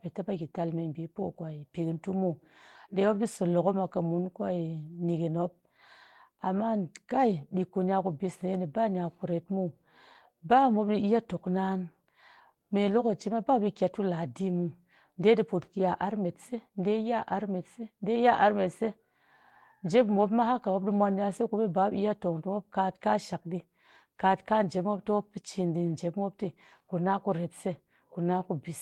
ɗii tal poo kwe pikhintu muw mop ɗi solokoom a kɨ mu nighintu. Amma kai ɗik kunya kubis ɗe banya kuret muw ba mop ɗii iya toknan me lokaci m ba mop ɗii kyatu ladi muw ɗe ɗii put ya'ar metse ɗe ya'ar metse ɗe ya'ar metse njep mɨ mop ma hak mop ɗii mwan ɗi'a sese ba mop ɗii iya tong te mop kaatkashak di katka njep mop te mop pe ciin njep te kunakuret se kuna kubis